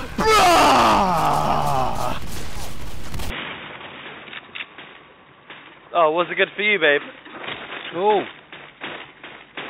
brah! Oh, was it good for you, babe? Oh.